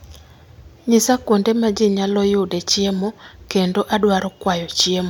Nyisa kuonde ma ji nyalo yude chiemo kendo adwaro kwayo chiemo